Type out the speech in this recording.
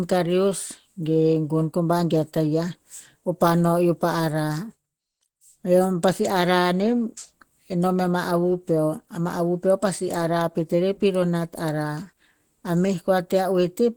kareos ge gon komba ge a taia ko pa no eo pa arah. Nom pasi arah nem, enom me ama avu peo, ama avu peo pasi arah pet erer pir anat arah. A meh kua ti a oete